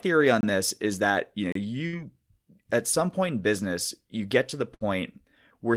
theory on this is that, you know, you at some point in business, you get to the point where